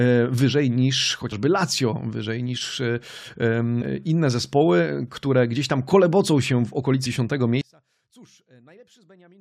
wyżej niż chociażby Lazio, wyżej niż e, inne zespoły, które gdzieś tam kolebocą się w okolicy dziesiątego miejsca. Cóż, najlepszy z Beniaminków